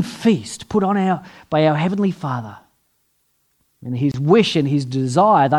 feast put on our, by our Heavenly Father and his wish and his desire,